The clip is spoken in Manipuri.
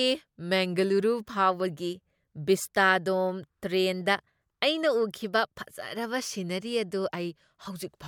ꯃꯦꯡꯒꯂꯨꯔꯨ ꯐꯥꯎꯕꯒꯤ ꯚꯤꯁꯇꯥꯗꯣꯝ ꯇ꯭ꯔꯦꯟꯗ ꯑꯩꯅ ꯎꯈꯤꯕ ꯐꯖꯔꯕ ꯁꯤꯅꯔꯤ ꯑꯗꯨ ꯑꯩ ꯍꯧꯖꯤꯛ